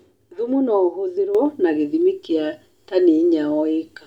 Thumu noũhũthĩrwona gĩthimi kia tani intya o ĩka.